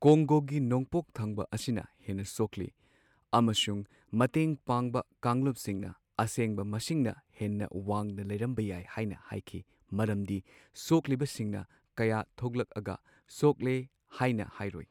ꯀꯣꯡꯒꯣꯒꯤ ꯅꯣꯡꯄꯣꯛ ꯊꯪꯕ ꯑꯁꯤꯅ ꯍꯦꯟꯅ ꯁꯣꯛꯂꯤ, ꯑꯃꯁꯨꯡ ꯃꯇꯦꯡꯄꯥꯡꯕ ꯀꯥꯡꯂꯨꯞꯁꯤꯡꯅ ꯑꯁꯦꯡꯕ ꯃꯁꯤꯡꯅ ꯍꯦꯟꯅ ꯋꯥꯡꯅ ꯂꯩꯔꯝꯕ ꯌꯥꯏ ꯍꯥꯏꯅ ꯍꯥꯢꯈꯤ꯫ ꯃꯔꯝꯗꯤ ꯁꯣꯛꯂꯤꯕꯁꯤꯡꯅ ꯀꯌꯥ ꯊꯣꯛꯂꯛꯑꯒ ꯁꯣꯛꯂꯦ ꯍꯥꯢꯅ ꯍꯥꯢꯔꯣꯢ꯫